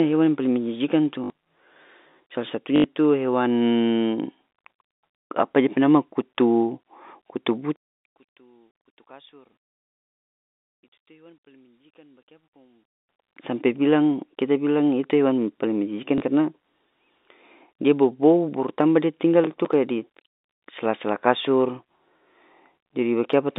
hewan yang paling menjijikan tu sala satunya tu hewan apa depe nama kutu kutu kutu kasur itu tu hewan yang paling menjijikan bakiapa kong sampe bilang kita bilang itu hewan paling menjijikan karna dia bobou baru tamba dia tinggal tu kaya di sela-sela kasur jadi bakiapa tong